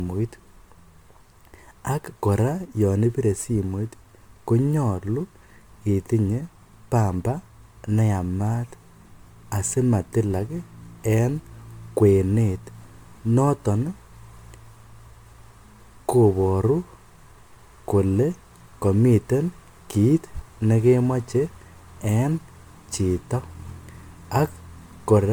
simoit, konyolu itinye pamba neyamat asimatilak en kwenet, noton koboru kolee komiten kiit nekemoche en chito ak kora